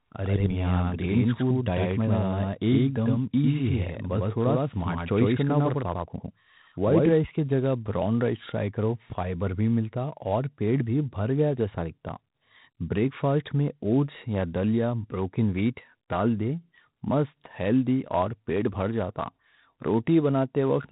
ارے میاں، گرینز کو ڈائیٹ میں ڈالنا ایک دم ایزی ہے، بس تھوڑا سمارٹ چوئس کرنا پڑتا آپ کو۔ وائٹ رائس کی جگہ براؤن رائس ٹرائی کرو، فائبر بھی ملتا اور پیٹ بھی بھر گیا جیسا لگتا۔ بریک فاسٹ میں اوٹس یا دلیا، بروکن ویٹ ڈال دیں، مست ہیلدی اور پیٹ بھر جاتا۔ روٹی بناتے وقت